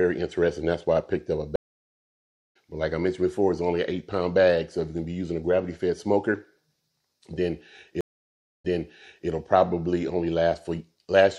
very interesting. That's why I picked up a bag Like I mentioned before, it's only an eight pound bag. So if you can be using a gravity fed smoker, then it'll probably only last for last